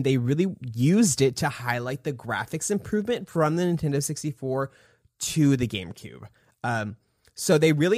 they really used it to highlight the graphics improvement from the Nintendo 64 to the GameCube. Um, so they really